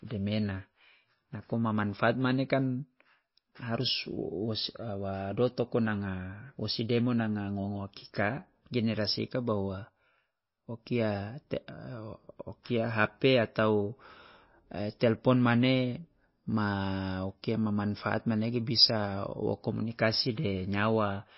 demena, nako ma manfaat mane kan harus wo si wa- wa dotoko nanga wo si demo nanga ngo- ngowa kika generasi ika bahwa o kia de o kia hp atau telpon mane ma o kia ma manfaat manege bisa wo komunikasi de nyawa,